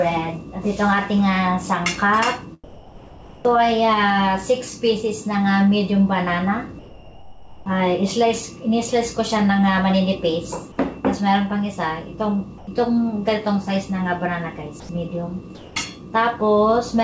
bread. At ito ang ating uh, sangkap. Ito ay 6 uh, ah, pieces ng uh, medium banana. Uh, ah, slice, in-slice ko siya ng uh, maninipis. Tapos meron pang isa. Itong, itong ganitong size ng uh, banana guys. Medium. Tapos,